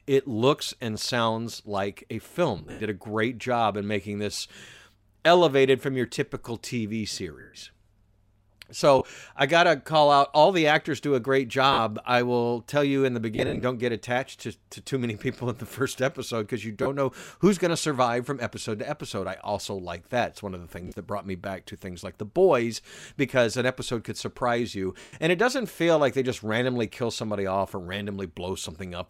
It looks and sounds like a film. They did a great job in making this elevated from your typical TV series. So I gotta call out all the actors do a great job. I will tell you in the beginning, don't get attached to, to too many people in the first episode because you don't know who's gonna survive from episode to episode. I also like that. It's one of the things that brought me back to things like The Boys because an episode could surprise you, and it doesn't feel like they just randomly kill somebody off or randomly blow something up